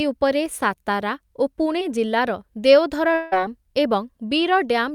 ଉପରେ ସାତାରା ଓ ପୁଣେ ଜିଲ୍ଲାର ଦେଓଧର ଡ୍ୟାମ୍‌ ଏବଂ ବୀର ଡ୍ୟାମ୍‌